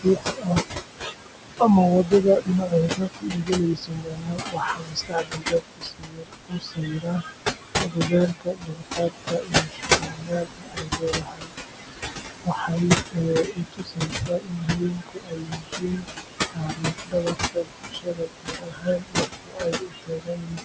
suuqa ama waddada dhinaceeda ku iibinaysa yaanyo, waxaan maskaxdayda ku sawiraa dadaalka, dulqaadka iyo shaqo wanaagga ay leedahay. Waxay i tusaysaa in haweenku ay yihiin laf dhabarta bulshada gaar ahaan marka ay u taagan